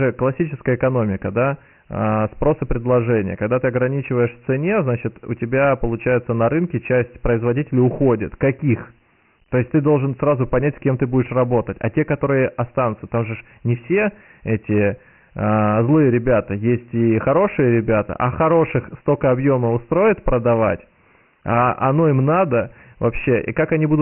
же классическая экономика, да, э, спрос и предложение. Когда ты ограничиваешь в цене, значит, у тебя получается на рынке часть производителей уходит. Каких? То есть ты должен сразу понять, с кем ты будешь работать. А те, которые останутся, там же не все эти э, злые ребята, есть и хорошие ребята, а хороших столько объема устроит продавать, а оно им надо вообще. И как они будут